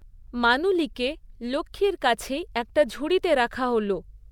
মানুলিকে লক্ষ্মীর কাছেই একটা ঝুড়িতে রাখা হল।